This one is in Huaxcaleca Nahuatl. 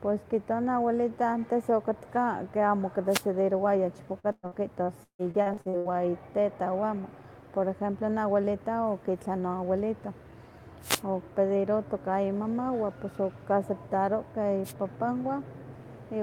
Pues kitowa noawelita antes okatka ke amo okidecidirowayah ichpokato sikihtos yas iwa iteta o amo, por ejemplo noawelita okitlan noawelito, okipediroto ka imama, iwa pos kaceptarohkeh ipapanwa